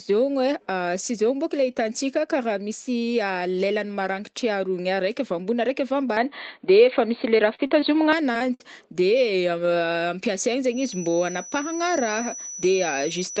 ciseau-gno ai ciseau mbôko le itantsika karaha misy lelany marangitry aroa igny araiky avy ambony araiky avy ambany de efa misy le raha fitazomagna ananjy de ampiasainy zegny izy mbô anapahagna raha de juste hoe